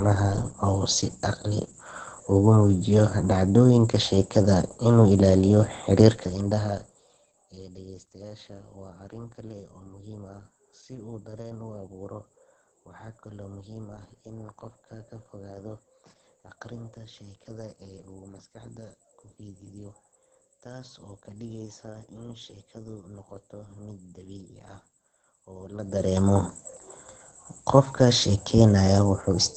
gacmaha oo uu si caqli ah ugu muujiyo dhacdooyinka sheekada. Inuu ilaaliyo xiriirka indhaha ee dhageystayaasha waa arrin kale oo muhiim ah, si uu dareen u abuuro. Waxaa kaloo muhiim ah inuu qofka ka fogaado akhrinta sheekada ee uu maskaxda ka xifdiyo, taas oo ka dhigeysa in sheekadu noqoto mid dabiici ah oo la dareemo. Qofka sheekaynaya wuxuu